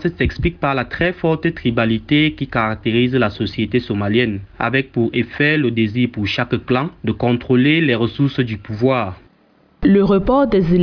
s'expliquent par la très forte tribalité qui caractérise la société somalienne, avec pour effet le désir pour chaque clan de contrôler les ressources du pouvoir. Le report des